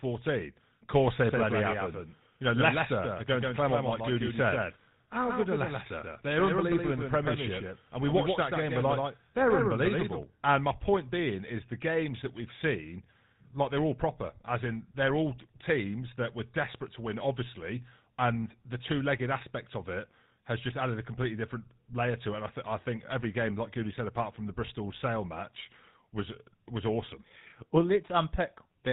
14. Of course they bloody haven't. You know, Leicester are going to Clermont, like Goody said. How good are Leicester? They're unbelievable in the Premiership. And we watched that game, we're like, they're unbelievable. And my point being is the games that we've seen, like they're all proper, as in they're all teams that were desperate to win, obviously, and the two-legged aspect of it has just added a completely different layer to it. And I, th- I think every game, like Goody said, apart from the Bristol Sale match, was was awesome. Well, let's unpack that